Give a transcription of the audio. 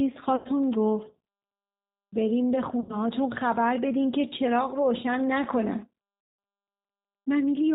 خاتون گفت بریم به خونه هاتون خبر بدین که چراغ روشن نکنن. ممیلی